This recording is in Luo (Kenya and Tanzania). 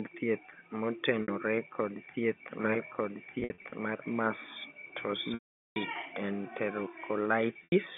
thieth motenore kod thieth mar mastocytic enterocolitis.